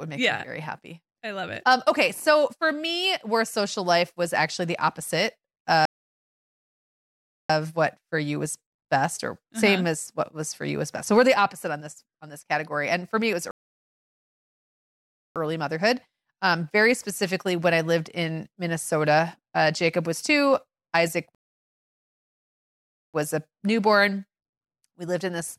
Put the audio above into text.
would make yeah. me very happy. I love it. Um, okay, so for me, worst social life was actually the opposite of what for you was best, or uh-huh. same as what was for you was best. So we're the opposite on this on this category. And for me, it was early motherhood. Um, very specifically, when I lived in Minnesota, uh, Jacob was two, Isaac was a newborn we lived in this,